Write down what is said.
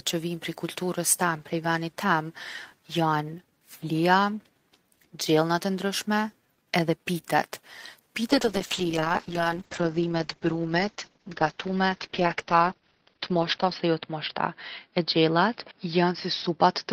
që vijnë prej kulturës tem, prej venit tem jon flija, gjellnat e ndryshme edhe pitet. Pitet edhe flija jon prodhime t’brumit, t’gatume t’pjekta, t’mushta ose jo t’mushta. E gjellat jon si supa